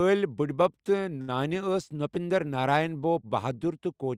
مٲلۍ بٕڑِبَب تہٕ نانہِ ٲس نرپیندر نارائن بھوپ بہادُر تہٕ کوچ